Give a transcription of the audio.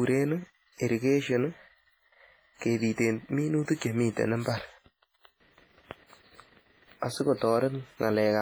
irrigation kebiten minutik Che miten mbar asi kosulda ak kotoret ngalekab